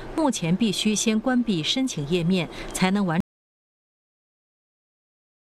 目前必须先关闭申请页面，才能完